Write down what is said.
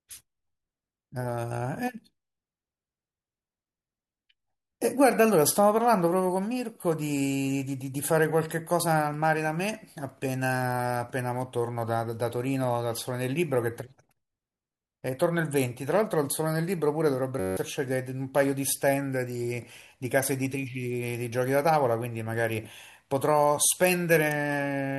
Eh, Eh, guarda, allora stavo parlando proprio con Mirko di, di- di- di fare qualche cosa al mare da me appena, appena mo torno da, da Torino dal Sole nel Libro, che tra- eh, torno il 20. Tra l'altro al Sole nel Libro pure dovrebbero esserci de- de- un paio di stand di, di case editrici di, di giochi da tavola, quindi magari potrò spendere